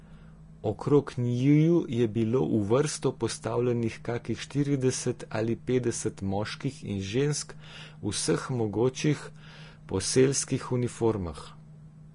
Okrog njiju je bilo v vrsto postavljenih kakih štirideset ali petdeset moških in žensk v vseh mogočih poselskih uniformah.